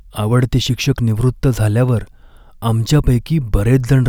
आवडते शिक्षक निवृत्त झाल्यावर आमच्यापैकी बरेचजण